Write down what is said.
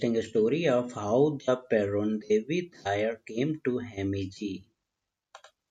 story of how the Perun Devi Thayar came to Hemmige.